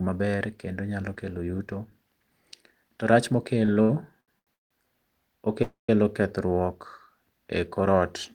maber kendo nyalo kelo yuto. To rach mokelo, okelo lokruok e kor ot.